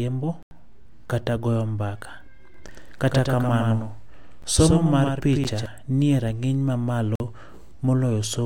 riembo kata goyo mbaka. Kata kamano, somo mar picha nie rang'iny mamalo moloyo